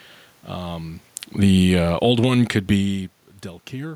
Um, the uh, old one could be Daelkyr